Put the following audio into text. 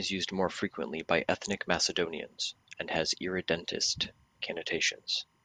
is used more frequently by Ethnic Macedonians and has irredentist connotations.